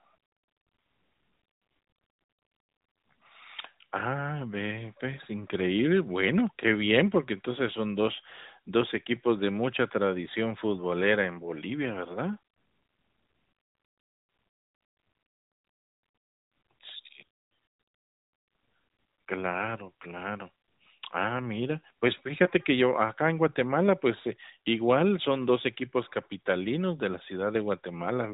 ah, ve, pues, increíble. Bueno, qué bien, porque entonces son 2 dos equipos de mucha tradición futbolera en Bolivia, ¿verdad? Sí, claro, claro. Ah, mira, pues fíjate que yo acá en Guatemala, pues eh, igual son dos equipos capitalinos de la ciudad de Guatemala